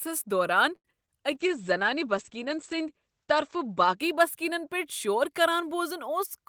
دوران أکس زنانہٕ بسکینن سٕندۍ طرفہٕ باقی بسکینن پیٹھ شور کران بوزن اوس